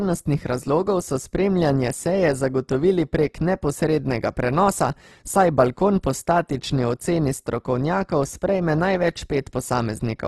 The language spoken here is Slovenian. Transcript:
varnostnih razlogov so spremljanje seje zagotovili prek neposrednega prenosa, saj balkon po statični oceni strokovnjakov sprejme največ pet posameznikov.